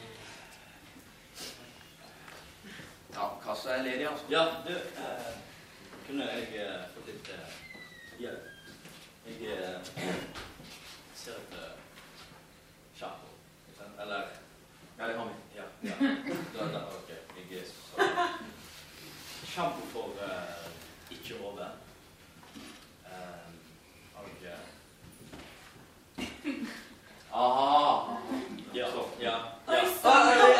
Ja, du eh, Kunne jeg eh, fått litt eh, hjelp? Jeg eh, ser etter eh, Chapo. Eller Ja, det har vi. Ja. ja. Da, da, ok. Jeg er Sjampo for eh, ikke hode. Eh, og eh. Aha! Ja. ja. ja.